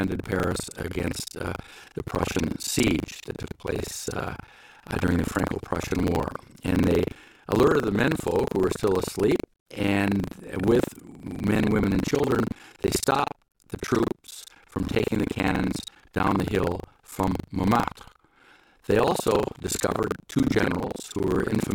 Paris against uh, the Prussian siege that took place uh, uh, during the Franco Prussian War. And they alerted the menfolk who were still asleep, and with men, women, and children, they stopped the troops from taking the cannons down the hill from Montmartre. They also discovered two generals who were